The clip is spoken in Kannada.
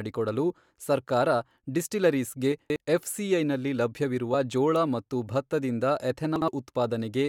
ಮಾಡಿಕೊಡಲು ಸರ್ಕಾರ ಡಿಸ್ಟಿಲರೀಸ್ ಗೆ ಎಫ್ ಸಿಐನಲ್ಲಿ ಲಭ್ಯವಿರುವ ಜೋಳ ಮತ್ತು ಭತ್ತದಿಂದ ಎಥೆನಾಲ್ ಉತ್ಪಾದನೆಗೆ